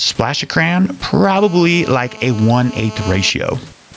Splash of cran, probably like a 1 8 ratio.